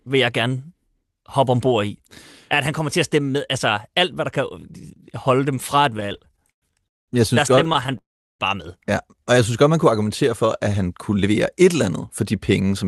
vil jeg gerne hoppe ombord i. At han kommer til at stemme med, altså alt, hvad der kan holde dem fra et valg, jeg synes der stemmer godt, han bare med. Ja, og jeg synes godt, man kunne argumentere for, at han kunne levere et eller andet for de penge, som